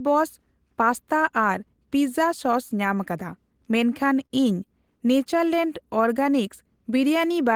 ᱪᱮᱯᱷᱵᱚᱥᱥ pasta ᱟᱨ pizza sauce ᱧᱟᱢᱟᱠᱟᱫᱟ ᱢᱮᱱᱠᱷᱟᱱ ᱤᱧ ᱱᱮᱪᱟᱨᱞᱮᱱᱰ ᱚᱨᱜᱮᱱᱤᱠᱥ ᱵᱤᱨᱤᱭᱟᱱᱤ